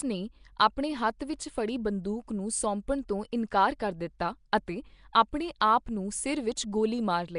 ਨੇ ਆਪਣੇ ਹੱਥ ਵਿੱਚ ਫੜੀ ਬੰਦੂਕ ਨੂੰ ਸੌਪਣ ਤੋਂ ਇਨਕਾਰ ਕਰ ਦਿੱਤਾ ਅਤੇ ਆਪਣੇ ਆਪ ਨੂੰ ਸਿਰ ਵਿੱਚ ਗੋਲੀ ਮਾਰ